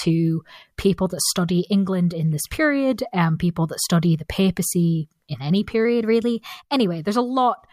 to people that study England in this period, um, people that study the papacy in any period, really. Anyway, there's a lot